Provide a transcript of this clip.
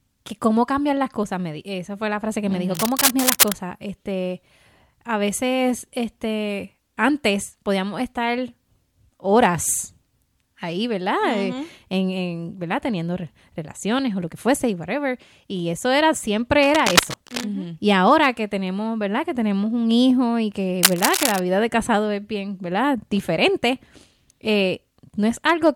que cómo cambian las cosas, me esa fue la frase que me dijo, cómo cambian las cosas, este, a veces, este, antes podíamos estar horas ahí, ¿verdad? Eh, en, ¿verdad? Teniendo relaciones o lo que fuese y whatever. Y eso era, siempre era eso. Y ahora que tenemos, ¿verdad? Que tenemos un hijo y que, ¿verdad? Que la vida de casado es bien, ¿verdad? Diferente. Eh, no es algo